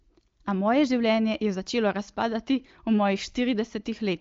A moje življenje je začelo razpadati v mojih štiridesetih